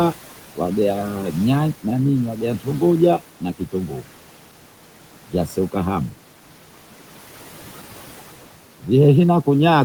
wagea tunguja na kitungu vyasehuka hamwe lehehinyakunya